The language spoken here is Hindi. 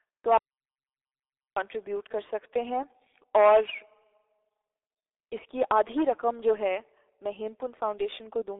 तो आप कंट्रीब्यूट कर सकते हैं और इसकी आधी रकम जो है मैं हेमकुंड फाउंडेशन को दूंगी